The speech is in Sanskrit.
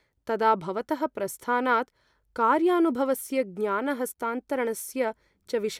तदा भवतः प्रस्थानात् कार्यानुभवस्य ज्ञानहस्तान्तरणस्य च